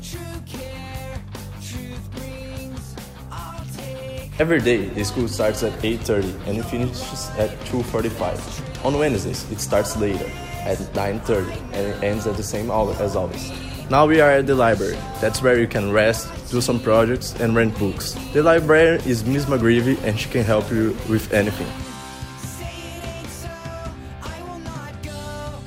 Every day, the school starts at 8.30 and it finishes at 2.45. On Wednesdays, it starts later, at 9.30, and it ends at the same hour as always. Now we are at the library. That's where you can rest, do some projects, and rent books. The librarian is Miss McGreevy and she can help you with anything.